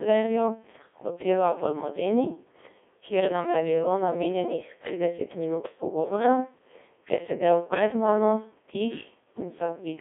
preddverju hotela v Modeni, kjer nama je bilo namenjenih trideset minut pogovora, je sedel pred mano tih in